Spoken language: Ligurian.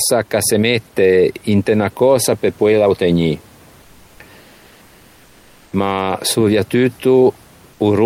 ch'a se mette inte unna cösa pe poeila ottegnî. Ma soviatutto o